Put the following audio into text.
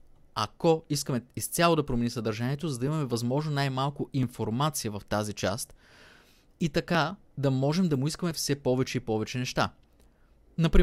ако искаме изцяло да промени съдържанието, за да имаме възможно най-малко информация в тази част и така да можем да му искаме все повече и повече неща. Например,